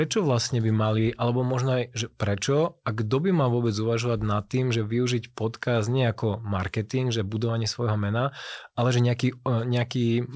prečo vlastne by mali, alebo možno aj, že prečo a kto by mal vôbec uvažovať nad tým, že využiť podcast nie ako marketing, že budovanie svojho mena, ale že nejaký, nejaký